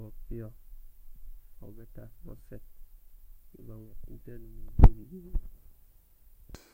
mo piyo, aw bétaas mo sét nubang tiin taan imiré ta jébijébi.